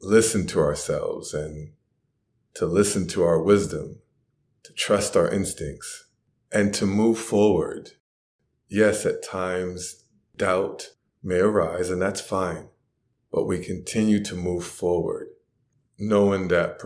listen to ourselves and to listen to our wisdom, to trust our instincts, and to move forward. Yes, at times doubt may arise, and that's fine, but we continue to move forward, knowing that